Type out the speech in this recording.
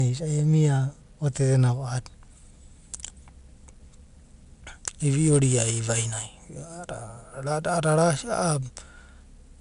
isai emia otete nava a’adina, ivioria ivainai, a’adada, rada a’adada arisia, a’a